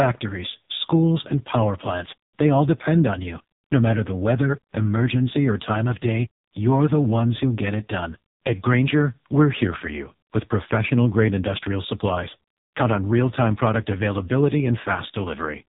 factories, schools and power plants, they all depend on you. No matter the weather, emergency, or time of day, you're the ones who get it done. At Grainger, we're here for you with professional grade industrial supplies. Count on real time product availability and fast delivery.